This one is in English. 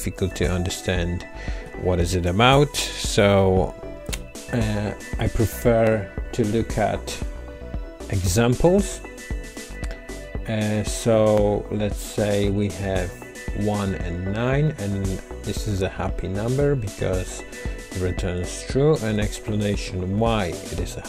difficult to understand what is it about so uh, I prefer to look at examples uh, so let's say we have 1 and 9 and this is a happy number because it returns true an explanation why it is a